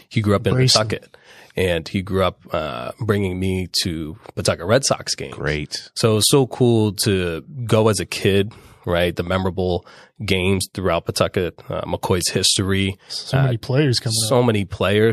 he grew up in Pawtucket and he grew up uh, bringing me to Pawtucket Red Sox games. Great. So it was so cool to go as a kid, right? The memorable games throughout Pawtucket, uh, McCoy's history. So many uh, players coming So up. many players,